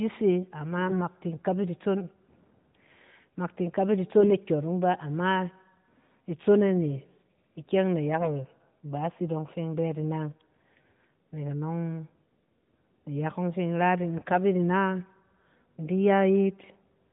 di se ama ma tin di kap e itsong, ma tin kap yit itsong e kyɔrɔng bá, ama itsong e ne ikyɛng nayak ibaas yit ɔng fin in bɛ yit ina. Nɛk anɔng, nayak ɔng fi in ra, in kap e ina, in di ya yit,